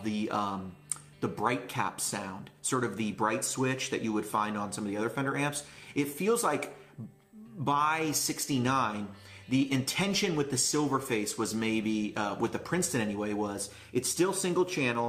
the um, the bright cap sound, sort of the bright switch that you would find on some of the other Fender amps. It feels like by 69, the intention with the Silverface was maybe, uh, with the Princeton anyway, was it's still single channel,